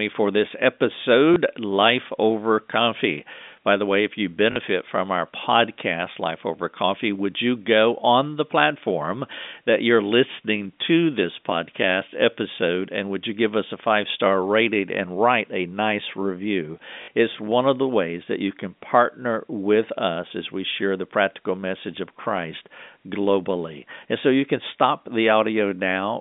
me for this episode, Life Over Coffee. By the way, if you benefit from our podcast, Life Over Coffee, would you go on the platform that you're listening to this podcast episode and would you give us a five star rating and write a nice review? It's one of the ways that you can partner with us as we share the practical message of Christ globally. And so you can stop the audio now,